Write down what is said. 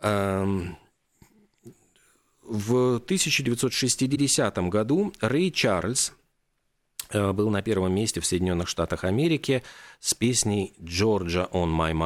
Эм, в 1960 году Рэй Чарльз, Э, был на первом месте в Соединенных Штатах Америки с песней «Georgia on my